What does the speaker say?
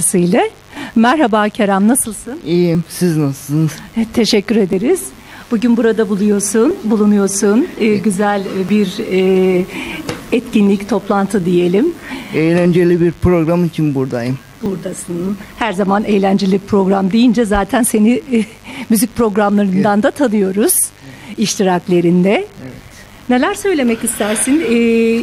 kendisiyle. Merhaba Kerem, nasılsın? İyiyim, siz nasılsınız? E, teşekkür ederiz. Bugün burada buluyorsun, bulunuyorsun. E, güzel bir e, etkinlik, toplantı diyelim. Eğlenceli bir program için buradayım. Buradasın. Her zaman eğlenceli program deyince zaten seni e, müzik programlarından evet. da tanıyoruz. Evet. İştiraklerinde. Evet. Neler söylemek istersin? Ee,